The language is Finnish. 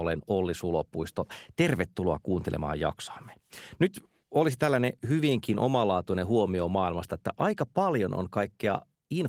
olen Olli Sulopuisto. Tervetuloa kuuntelemaan jaksoamme. Nyt olisi tällainen hyvinkin omalaatuinen huomio maailmasta, että aika paljon on kaikkea